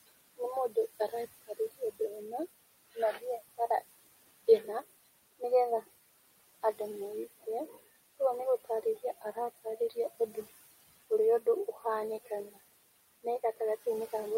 Nĩ mũndũ aratarĩria ũndũ mũna, kana biacara ĩna, nĩgetha andũ maigũe. Koguo nĩ gũtarĩria aratarĩria ũndũ, ũrĩa ũndũ ũhanikaga na arĩ gatagatĩ-inĩ ga